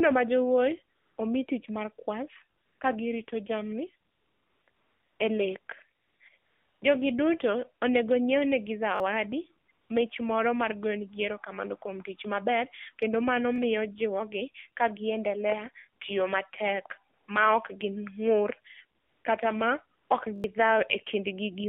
ma jowuoyi omi tich mar kwath ka gi rito jamni e lake. Jo gi duto onego omi zawadi mich moro mar go ne gi erokamano kuom tich maber kendo mano jiwo gi ka gi endelea tiyo matek ma ok gi ng'ur kata ma ok gi dhau e kind gi gi